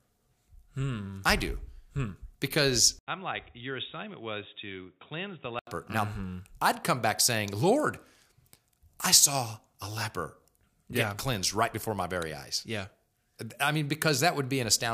Hmm. I do. Hmm because I'm like, your assignment was to cleanse the leper. Now, mm-hmm. I'd come back saying, Lord, I saw a leper get cleansed right before my very eyes. Yeah. I mean, because that would be an astounding